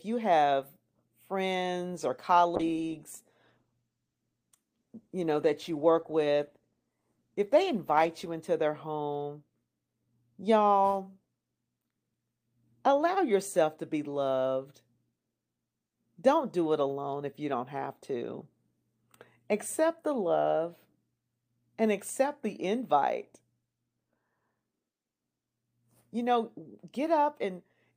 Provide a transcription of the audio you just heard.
you have friends or colleagues, you know, that you work with, if they invite you into their home, y'all, allow yourself to be loved. Don't do it alone if you don't have to. Accept the love and accept the invite you know, get up and